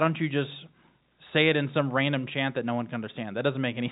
don't you just say it in some random chant that no one can understand? That doesn't make any